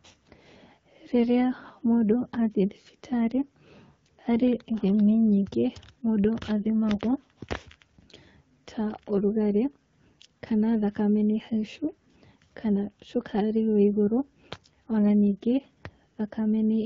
Rĩrĩa mũndũ athiĩ thibitarĩ, harĩ ithimi nyingĩ mũndũ athimagwo, ta ũrugarĩ, kana thakame nĩ haicu, kana cukari wĩ igũrũ, ona ningĩ thakame ni